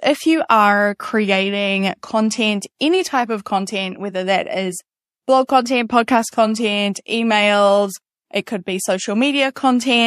if you are creating content, any type of content, whether that is blog content, podcast content, emails, it could be social media content.